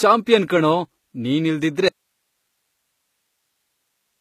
Champion ಕಣೋ! ನೀನಿಲ್ದಿದ್ರೆ